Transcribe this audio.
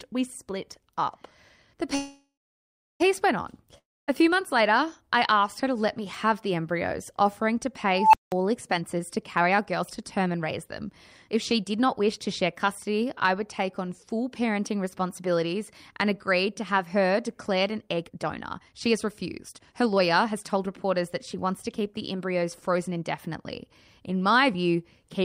we split up. The piece went on. A few months later, I asked her to let me have the embryos, offering to pay all expenses to carry our girls to term and raise them. If she did not wish to share custody, I would take on full parenting responsibilities and agreed to have her declared an egg donor. She has refused. Her lawyer has told reporters that she wants to keep the embryos frozen indefinitely. In my view,